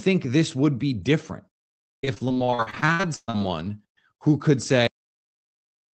think this would be different if Lamar had someone who could say,